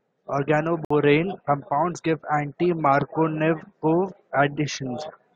Organoborane compounds give anti-Markovnikov additions.